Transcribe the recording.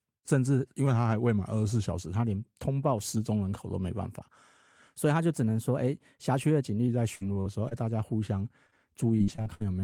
甚至因为他还未满二十四小时，他连通报失踪人口都没办法，所以他就只能说，哎，辖区的警力在巡逻的时候，哎，大家互相。注意一下，看有没